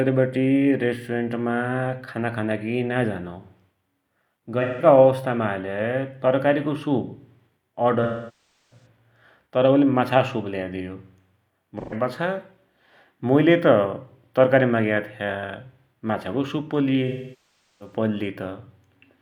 खासगरी रेस्टुरेन्टमा खाजा खानाकी नाइ झानो, गयाका अवस्था माइलै तरकारीको सुप औडर तर उइले माछाको सुप ल्याइदियो भुण्यापाछा मुइले त तरकारी माग्या थ्या, माछाको सुप पो लिए पैल्लीत